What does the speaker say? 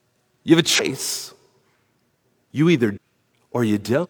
You have a choice. You either or you don't.